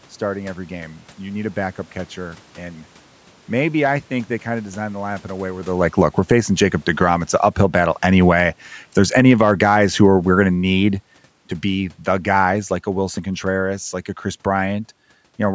starting every game. You need a backup catcher. And maybe I think they kind of designed the lineup in a way where they're like, look, we're facing Jacob DeGrom. It's an uphill battle anyway. If there's any of our guys who are we're going to need to be the guys like a Willson Contreras, like a Kris Bryant. You know,